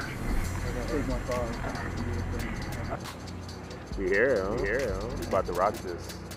my gosh. You here, huh? we about to rock this